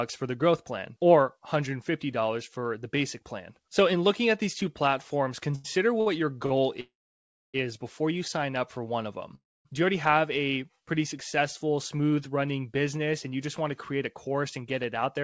bucks for the growth plan or $150 for the basic plan. So in looking at these two platforms, consider what your goal is before you sign up for one of them. Do you already have a pretty successful, smooth running business and you just want to create a course and get it out there